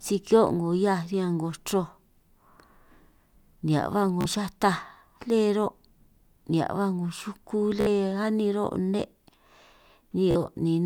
kihio' 'ngo hiaj riñan 'ngo chroj, nihia' ba 'ngo xataj lé ro' nihia' ba 'ngo xuku lé anin ro' nne', ni'hio ni